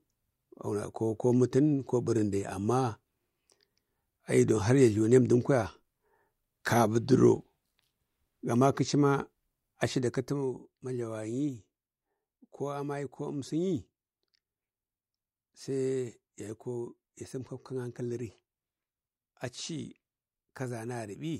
Awun na ɓara, ko mətən ko bəran, amma dai agi duwon har na jluwu nen əmdən kwaya kabuduro ga makəchi ma achi da kati ma jlawarji, ko amai ko əmsəni, sai yaiko, sa səmpa ptan ankaləri. Achi kazan agari ɓi,